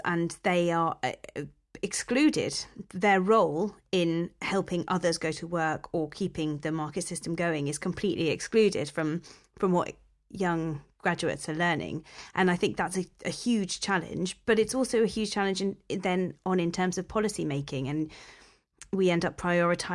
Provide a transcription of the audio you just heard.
and they are uh, excluded their role in helping others go to work or keeping the market system going is completely excluded from from what young graduates are learning and i think that's a, a huge challenge but it's also a huge challenge in, then on in terms of policy making and we end up prioritizing